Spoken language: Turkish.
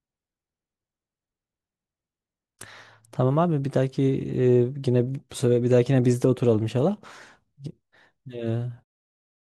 Tamam abi bir dahaki e, yine bu sefer bir dahakine biz de oturalım inşallah. E, selam söyle.